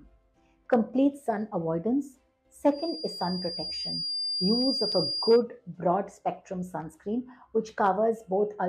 Complete sun avoidance. Second is sun protection. Use of a good broad spectrum sunscreen which covers both